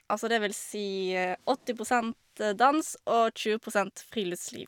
Altså, det vil si åtti prosent dans og tjue prosent friluftsliv.